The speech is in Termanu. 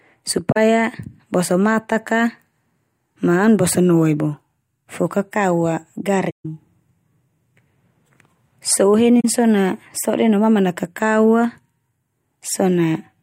supaya boso matak a, ma an boso noe bo fo kakau a garing. So'u henin so na soden no mamana kakau a so na